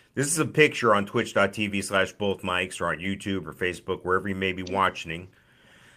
This is a picture on twitch.tv slash both Mikes or on YouTube or Facebook, wherever you may be watching. It